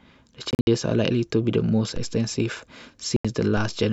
the changes are likely to be the most extensive since the last General